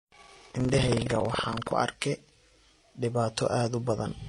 Indaheyga waxan kuarke dibatadho aad uubadan.